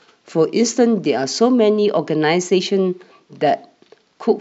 for instance there are so many organisations that cook